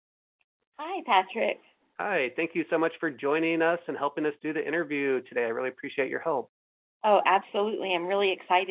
Hi, Patrick. Hi, thank you so much for joining us and helping us do the interview today. I really appreciate your help. Oh, absolutely. I'm really excited